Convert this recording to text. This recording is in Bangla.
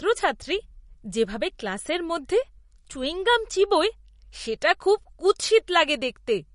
ছাত্রছাত্রী যেভাবে ক্লাসের মধ্যে চুইং গাম চিবোয় সেটা খুব কুৎসিত লাগে দেখতে!